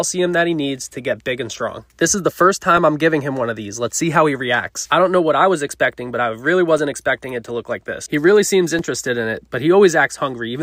calcium that he needs to get big and strong. This is the first time I'm giving him one of these. Let's see how he reacts. I don't know what I was expecting, but I really wasn't expecting it to look like this. He really seems interested in it, but he always acts hungry, even